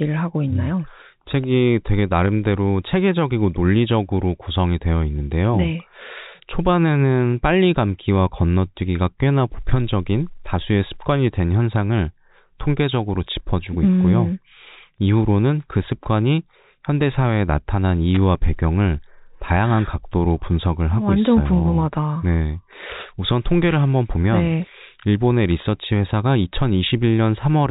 얘기를 하고 있나요? 음. 책이 되게 나름대로 체계적이고 논리적으로 구성이 되어 있는데요. 네. 초반에는 빨리 감기와 건너뛰기가 꽤나 보편적인 다수의 습관이 된 현상을 통계적으로 짚어주고 있고요. 음. 이후로는 그 습관이 현대 사회에 나타난 이유와 배경을 다양한 각도로 분석을 하고 완전 있어요. 완전 궁금하다. 네. 우선 통계를 한번 보면 네. 일본의 리서치 회사가 2021년 3월에